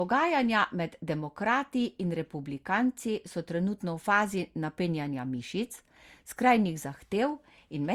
Pogajanja med demokrati in republikanci so trenutno v fazi napenjanja mišic, skrajnih zahtev in